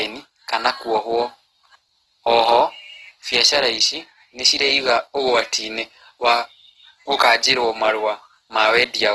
kana kuohwo. Oho biacara ici nĩcireiga ũgwatinĩ wa gũkanjĩrwo marũa ma wendia